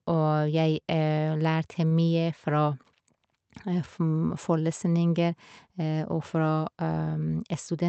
Og jeg lærte mye fra fm forelesninger og fra studenter.